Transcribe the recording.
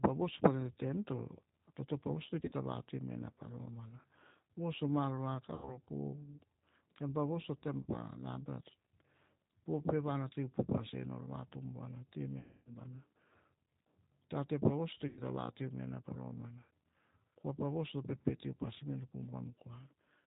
nu. Toto pavvoso to kita vatoi mena toto voso. Voso ma ar vakav voro po, taim pa voso, taim pa nabana, to pe vanatai upupas en nor. Va tom buana teme nabana. tate pa voso, to kita vatoi mena a tate pa voso. Kua pa voso, to pe te upa menor po kua pa voso.